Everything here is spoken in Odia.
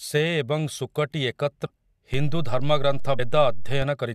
ସେ ଏବଂ ଶୁକଟି ଏକତ୍ର, ହିନ୍ଦୁ ଧର୍ମଗ୍ରନ୍ଥ ବେଦ ଅଧ୍ୟୟନ